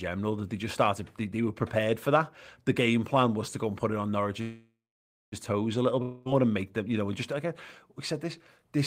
general that they just started, they, they were prepared for that. The game plan was to go and put it on Norwich's toes a little more and make them, you know, and just, again, we said this, this